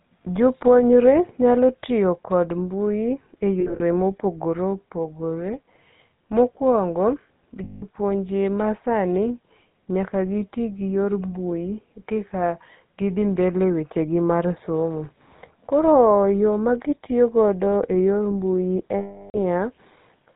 Jopuonjre nyalo tiyo kod mbui e yore mopogore opogore. Mokuongo jopuonje masani nyaka gi ti gi yor mbui kika gi dhi mbele weche gi mar somo. Koro yo magi tiyogodo e yor mbui niya